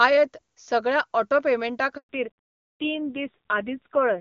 आयत सगळ्या ऑटो पेमेंटां खातीर तीन दीस आदींच कळय.